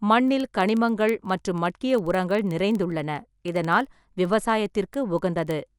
மண்ணில் கனிமங்கள் மற்றும் மட்கிய உரங்கள் நிறைந்துள்ளன, இதனால் விவசாயத்திற்கு உகந்தது.